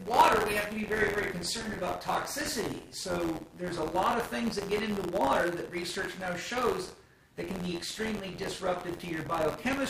water, we have to be very, very concerned about toxicity. So there's a lot of things that get into water that research now shows that can be extremely disruptive to your biochemistry.